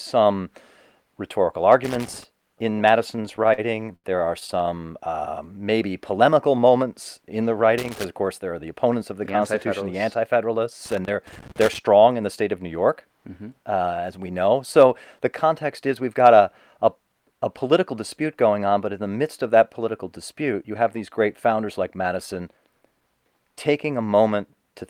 some rhetorical arguments in Madison's writing. There are some um, maybe polemical moments in the writing because, of course, there are the opponents of the, the Constitution, the Anti-Federalists, and they're they're strong in the state of New York, mm-hmm. uh, as we know. So the context is we've got a, a a political dispute going on, but in the midst of that political dispute, you have these great founders like Madison taking a moment to